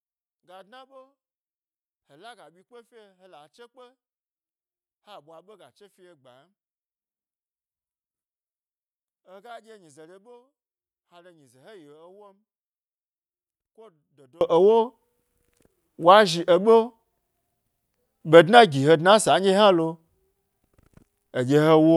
Ga dnaɓe he laga ɓyi kpe fye, hda chakpe ha ɓwa ɓe ga che fi he gba ynam. Hega ɗye nyize re ɓe, ha re nyize he yi e wo m, to dodo ewo wa zhi eɓe ɓe dna gi he dna esan ɗye hna lo eɗye he wo